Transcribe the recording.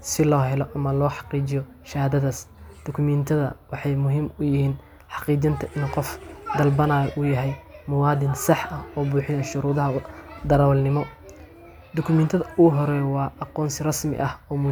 si loo helo ama loo xaqiijiyo shahaadadaas. Dukumintiyadan waxay muhiim u yihiin xaqiijinta in qofka dalbanaya uu yahay muwaadin sax ah oo buuxiyay shuruudaha darawalnimo. Dukumintiga ugu horreeya waa aqoonsi rasmi ah oo